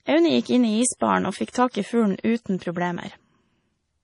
Aune gikk inn i isbaren og fikk tak i fuglen uten problemer.